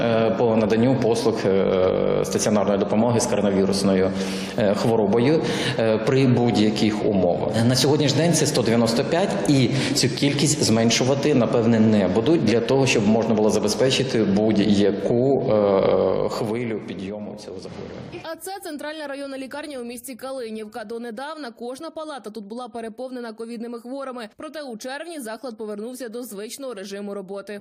е, по наданню послуг е, стаціонарної допомоги з коронавірусною хворобою при будь-яких умовах. На сьогоднішній день це 195 і цю кількість зменшувати напевне не будуть для того, щоб можна було забезпечити будь-яку хворобу хвилю підйому цього захворювання. А це центральна районна лікарня у місті Калинівка. Донедавна кожна палата тут була переповнена ковідними хворими. Проте у червні заклад повернувся до звичного режиму роботи.